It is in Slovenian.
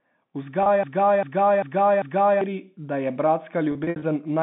Vzgajana maniri, da je bratska ljubezen